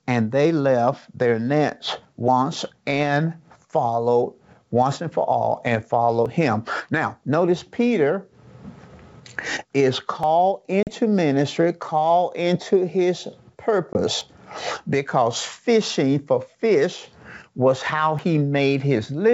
And they left their nets once and followed once and for all and followed him. Now, notice Peter is called into ministry, called into his purpose, because fishing for fish was how he made his